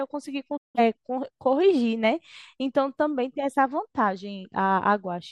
eu consegui cons- é, cor- corrigir, né? Então também tem essa vantagem a, a guache.